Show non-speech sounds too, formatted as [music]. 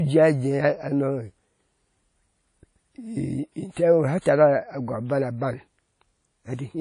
jea ajea hano [hesitation] e intee sha tara agɔɔ a bn aban ati